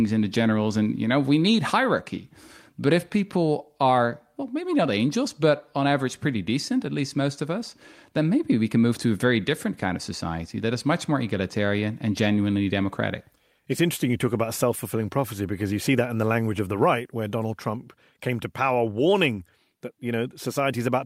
and the generals and you know, we need hierarchy. But if people are well, maybe not angels, but on average pretty decent, at least most of us, then maybe we can move to a very different kind of society that is much more egalitarian and genuinely democratic. It's interesting you talk about self fulfilling prophecy because you see that in the language of the right, where Donald Trump came to power warning that you know society is about